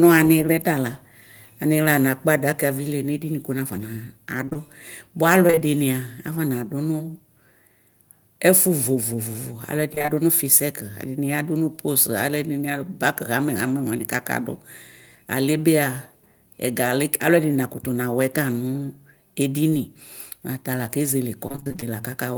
anixlɛ tala anixla la nakpa adakavi lɛnʋ edinʋ kʋnafɔ nadʋ bʋa alʋ ɛdinia afɔnadʋ nʋ ɛfʋ vovovo alʋɛdini adʋnʋ fʋsɛk alʋɛdini yadʋnʋ pos alʋɛdini yadʋnʋ bak xamɛ wani kakadʋ alebea ɛgalɛk alʋɛdini nakʋtʋ nawɔ ɛga nʋ edini atala kezele kɔnt la kakawɔ